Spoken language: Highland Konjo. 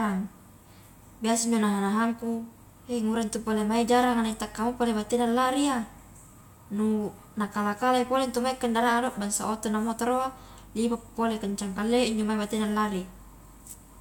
biasa injo naha-nahangku eh ngura intu pole mae jaranga na itta kamua pole batena lari iya, nu nakalah-kalah i pole ntu kendaraan a do bansa oto namotoroa liba pole kencang kale injo mae batena lari,